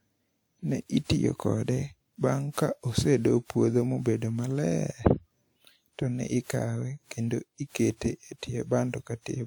Ne itiyo kode bang ka osedo puodho mobedo maler to ne ikawe kendo ikete e tie bando ka tie